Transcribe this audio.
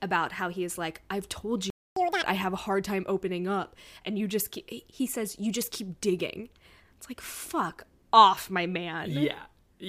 about how he is like, I've told you that I have a hard time opening up. And you just, keep, he says, you just keep digging. It's like, fuck off, my man. Yeah.